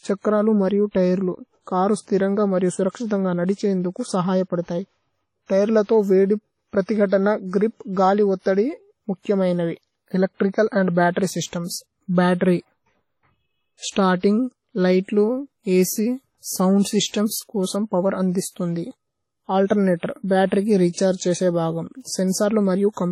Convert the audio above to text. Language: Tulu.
ഛകരലമ് മരിഅമ് തയരലമ്, കരമ് സതിരന്ഗ മരിഅമ് സരകശദന്ഗ നദിഛിഅന്ദഗമ് സഹയപദിഥയി। തയരലഥമ് വിദി പരതിഗതനന് ഗിരിപ, ഗലി ഉതതദി മഛിഅമയനവി। Electrical and battery സിസതമച്യ്।